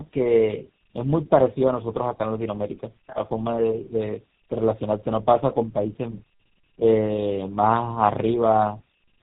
que es muy parecido a nosotros acá en Latinoamérica, la forma de, de de relacionarse, no pasa con países eh, más arriba,